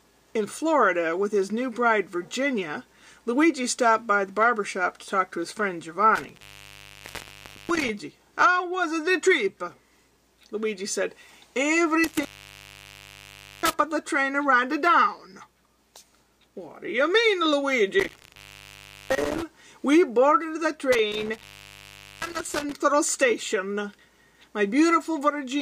in Florida with his new bride, Virginia, Luigi stopped by the barber shop to talk to his friend Giovanni. Luigi, how was the trip? Luigi said, Everything the train ride down. What do you mean, Luigi? we boarded the train Central Station. My beautiful Virginia,